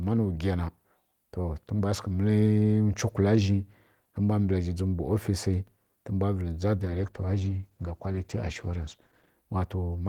ma na gyi na tǝ swaghǝ tsǝkǝla za tǝ mbwa bakǝ za jim mbǝ office tǝ vǝl nja director zǝ ga quality assure wa to